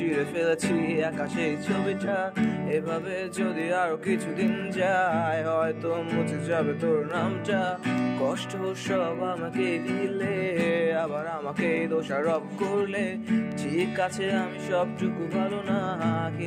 ছিঁড়ে ফেলেছি আকাশে ছবিটা এভাবে যদি আরো কিছুদিন যায় হয়তো মুছে যাবে তোর নামটা কষ্ট সব আমাকে দিলে আবার আমাকে দোষারোপ করলে ঠিক আছে আমি সবটুকু ভালো না